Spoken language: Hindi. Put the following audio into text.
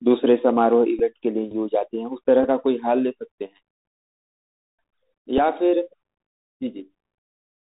दूसरे समारोह इवेंट के लिए यूज आते हैं उस तरह का कोई हॉल ले सकते हैं या फिर जी जी